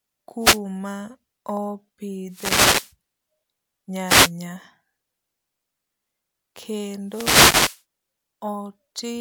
kuma opidhe nyanya. Kendo otimo